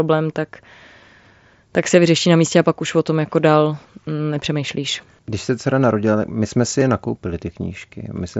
problém, tak, tak se vyřeší na místě a pak už o tom jako dál mm, nepřemýšlíš. Když se dcera narodila, my jsme si je nakoupili, ty knížky. Myslím,